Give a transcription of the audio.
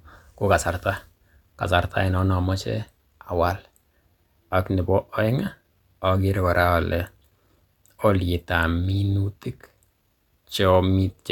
ko kasarta, kasarta ainon ne omoche awal. Ak nebo oeng ogere kora ale olyet ab minutik che omine